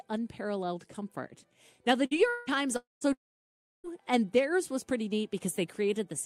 unparalleled comfort. Now, the New York Times and theirs was pretty neat because they created this